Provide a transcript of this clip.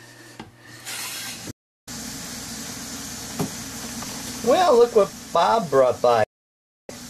Well, look what Bob brought by